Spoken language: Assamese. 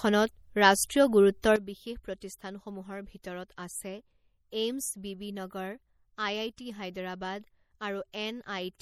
ৰাজ্যখনত ৰাষ্ট্ৰীয় গুৰুত্বৰ বিশেষ প্ৰতিষ্ঠানসমূহৰ ভিতৰত আছে এইমছ বিবিনগৰ, আই.আই.টি. হায়দৰাবাদ আৰু এন.আই.টি.